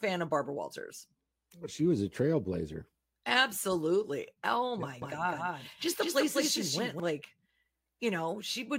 fan of Barbara Walters. She was a trailblazer. Absolutely. Oh my god. Just the places she went like you know, she would